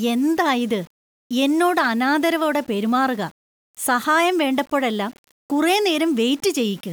എന്തായിത്? എന്നോട് അനാദരവോടെ പെരുമാറുക, സഹായം വേണ്ടപ്പോഴെല്ലാം കുറെ നേരം വെയിറ്റ് ചെയ്യിക്കുക.